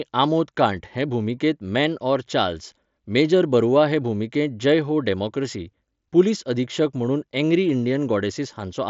आमोद कांट हे भुमिकेंत Main Aur Charles, major Barua हे भुमिकेंत जय हो डॅमॉक्रसी, पुलीस अधीक्षक म्हणून एंग्री इंडियन गॉडेसेस हांचो